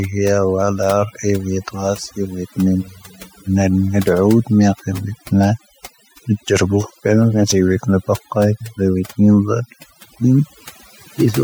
ⵀⴻⴰ ⵡⴰ ⴰⵍⴰⴰⵔ ⴻⴻ ⵡⵉⵉ ⵜⵍⴰⴰⵙ, ⴻⴻ ⵡⵉⵉ ⵜⵏⵉⵏ, ⵏⴰⴰⵏ ⵀⵉⴷⴰooⵜ, ⵎⴻⴰ ⴻⴻ ⵡⵉⵉ ⵜⵏⴰ,. ⵍⴻⴱ ⵜⵊⴻⵔⴰⴱⵓ ⵀⴼⴻⵢⵉⵏ, ⵏⵎⵇⴰⵏ ⵙⴻⴻ ⵡⵉⵉ ⵜⵏⴰ ⴱⴰⴽ'ⴰⵉⴷ, ⵍⴻⵡⵉⵜ ⵏⵎⵡⵣⴰ, ⵏⵎⴽ,. ⵢⵉ